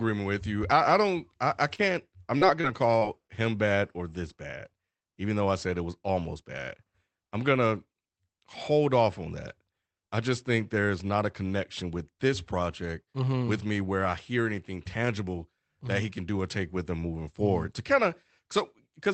agreement with you. I, I don't I, I can't I'm not gonna call him bad or this bad, even though I said it was almost bad. I'm gonna hold off on that. I just think there is not a connection with this project mm-hmm. with me where I hear anything tangible that mm-hmm. he can do or take with him moving mm-hmm. forward to kind of so because